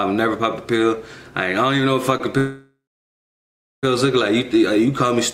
never popped a pill. I, ain't, I don't even know what fucking pills look like. You like, uh, you call me